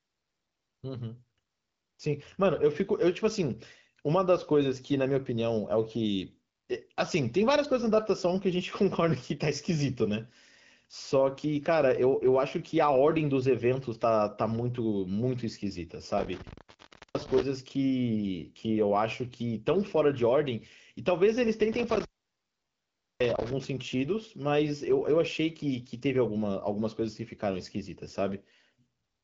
Uhum. Sim, mano, eu fico, eu tipo assim, uma das coisas que, na minha opinião, é o que. é, Assim, tem várias coisas na adaptação que a gente concorda que tá esquisito, né? Só que, cara, eu, eu acho que a ordem dos eventos tá, tá muito, muito esquisita, sabe? coisas que, que eu acho que estão fora de ordem, e talvez eles tentem alguns sentidos, mas eu, eu achei que, que teve alguma, algumas coisas que ficaram esquisitas, sabe?